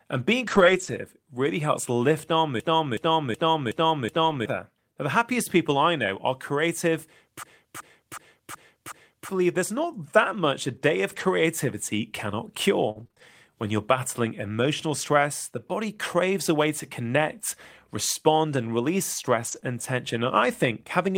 And being creative really helps lift our moods together. Now, the happiest people I know are creative pretty believe there's not that much a day of creativity cannot cure. When you're battling emotional stress, the body craves a way to connect, respond, and release stress and tension. And I think having